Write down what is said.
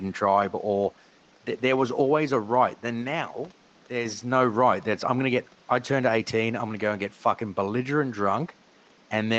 tribe, or th- there was always a right. Then now there's no right. That's I'm going to get. I turned 18. I'm going to go and get fucking belligerent drunk, and then